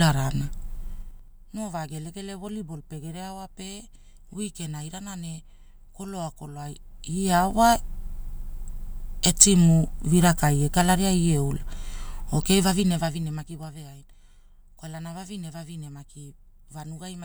ulanana. Noo vaa gelgele wolibol pegere aoa pe, wiken airana ne, koloa koloa ia ao wa e tiimu vira kaara ia kala ne ia ula, oo keii vavine vavine maki wave aina. Kwalana vavine vavine maki vanugai